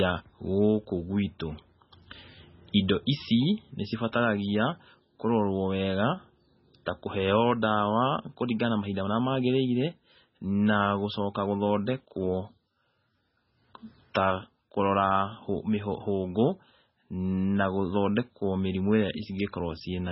gũkũ gwitũ. Indo ici nĩcibataragia kũrorwo wega, ta kũheyo ndawa kũringana na mahinda marĩa magĩrĩire, na gũcoka gũthondekwo ta kũrora hũngũ, na gũthondekwo mĩrimũ ĩrĩa cingĩkorwo ciĩ